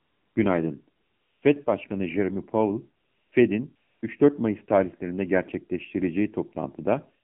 Günaydın. Fed Başkanı Jeremy Powell, Fed'in 3-4 Mayıs tarihlerinde gerçekleştireceği toplantıda